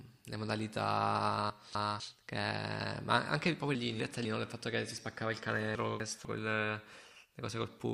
le modalità... Che... Ma anche proprio i dettaglini, no? Il fatto che si spaccava il canestro, quelle... le cose col pubblico.